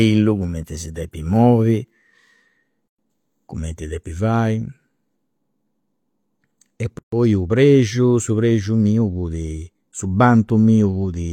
cumenti si depit moviri, cumenti depit fai. E poi u' prexiu, su prexiu miu fut, su bantu miu fut